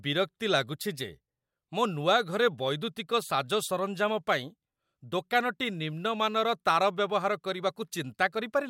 ବିରକ୍ତି ଲାଗୁଛି ଯେ ମୋ ନୂଆ ଘରେ ବୈଦୁତିକ ସାଜସରଞ୍ଜାମ ପାଇଁ ଦୋକାନଟି ନିମ୍ନମାନର ତାର ବ୍ୟବହାର କରିବାକୁ ଚିନ୍ତା କରିପାରିଲା